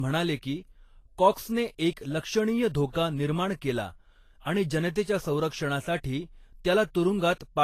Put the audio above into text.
म्हणाले की कॉक्सने एक लक्षणीय धोका निर्माण केला आणि जनतेच्या संरक्षणासाठी त्याला तुरुंगात